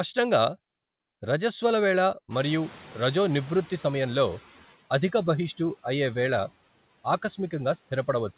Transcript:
స్పష్టంగా, రజస్వల వేళ మరియు రజోనివృత్తి సమయంలో అధిక బహిష్టు అయే వేళ ఆకస్మికంగా స్థిరపడవచ్చు.